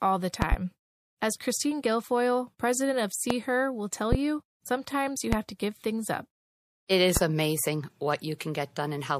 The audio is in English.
all the time. As Christine Guilfoyle, president of SeeHer, will tell you, sometimes you have to give things up. It is amazing what you can get done and how